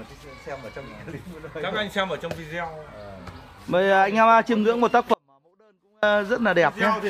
mà xem ở trong các anh xem ở trong video à. Mời anh em à, chiêm ngưỡng một tác phẩm à, rất là đẹp nhé.